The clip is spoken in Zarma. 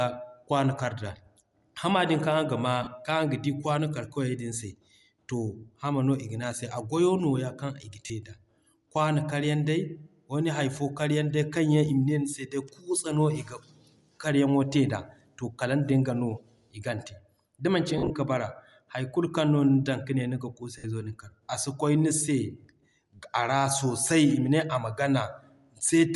kwaana kar da. Hama din kaŋ araŋ ga maa, kaŋ araŋ ga d'i kwaana kar koy din se, to Hama no iga ne a se a goyo nooya kaŋ i ga te da. Kwaano kar yaŋ day, wani hay fo kar yaŋ day kaŋ yaŋ ima ne ni se day kuusa i ga karyaŋo te da. To kalaŋ dinga no igan te. Da manci nga ka bara hay kulu kaŋ no ni dan kane niga kuusay zo din kar. A si kwaay nise a ra sosai ima ne a ma gana